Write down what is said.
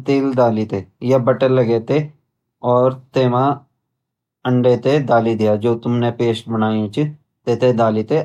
तेल डाली तैं या बटर लगै तै और अण्डा तैं डाली द्या जो तुमने पेस्ट बनायू छ तैं थैं डाली तैं